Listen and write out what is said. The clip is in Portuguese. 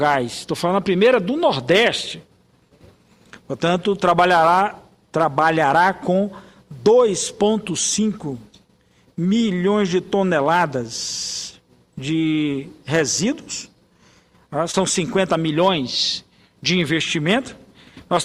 biogás, estou falando a primeira do Nordeste, portanto, trabalhará, trabalhará com 2,5 milhões de toneladas de resíduos, ah, são 50 milhões de investimento. Nós